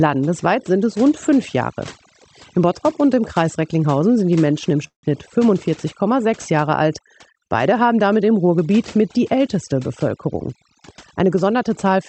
Landesweit sind es rund fünf Jahre. In Bottrop und im Kreis Recklinghausen sind die Menschen im Schnitt 45,6 Jahre alt. Beide haben damit im Ruhrgebiet mit die älteste Bevölkerung. Eine gesonderte Zahl